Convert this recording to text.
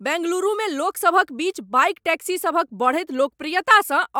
बेंगलुरुमे लोकसभक बीच बाइक टैक्सीसभक बढ़ैत लोकप्रियतासँ